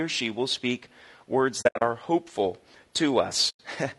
or she will speak words that are hopeful to us.